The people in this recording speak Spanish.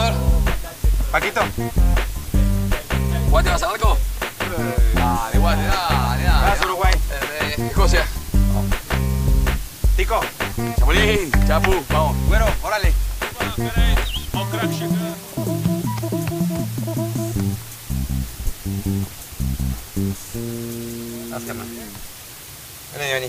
Ecuador. Paquito. ¿Guate vas a barco? Dale, guate, dale, dale. Uruguay. Escocia. Eh, eh, Tico. Chapulín. Chapu. Vamos. Bueno, órale. Vas, carnal. Vení, vení.